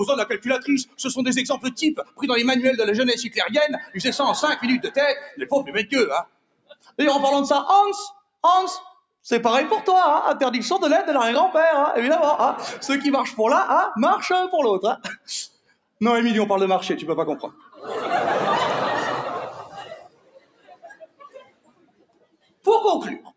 besoin de la calculatrice. Ce sont des exemples types pris dans les manuels de la jeunesse hitlérienne. Ils faisaient ça en 5 minutes de tête. Les pauvres, les mettre eux, hein. D'ailleurs, en parlant de ça, Hans, Hans, c'est pareil pour toi, hein. interdiction de l'aide de l'arrière-grand-père, hein, évidemment. Hein. Ceux qui marchent pour l'un, marchent pour l'autre. Non, Émilie, on parle de marché, tu peux pas comprendre. Pour conclure,